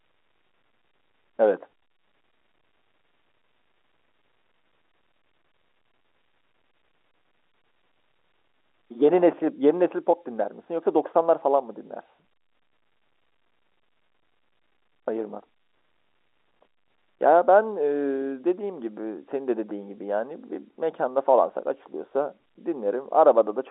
Evet. Yeni nesil yeni nesil pop dinler misin yoksa doksanlar falan mı dinlersin? Ayırma. Ya ben e, dediğim gibi, senin de dediğin gibi yani bir mekanda falansak açılıyorsa dinlerim. Arabada da